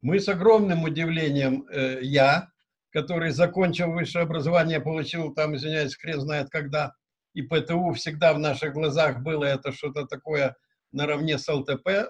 Мы с огромным удивлением, э, я, который закончил высшее образование, получил там, извиняюсь, хрен знает когда, и ПТУ всегда в наших глазах было это что-то такое – наравне с ЛТП,